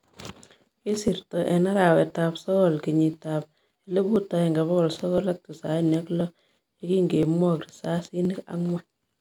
Kisirto en arawet ab sokol kenyit ab 1996 yekinge mwok risasinik ang'wan